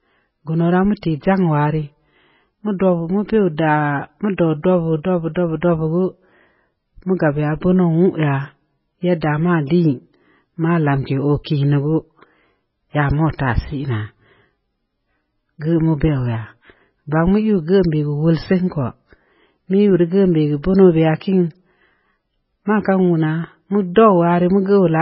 gonoramwa tə ndzan wa rə mudoo mupə oda'a mudoo-doo-doo-do'o-do'o bugue mukab ya'a buno wa ya'a-ya dama də ma lamki o kinə gue ya mota sii na geu mubə wuga'a ba mu yu geu bə yu wul siin kwa mə wuraguo bəgeu bunu biyakiin makan wana mu dung warə mugue wu la